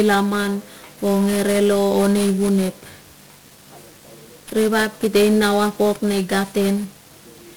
laman o ngere lo o nei vunep ri vap kite inau a pok e nei gaten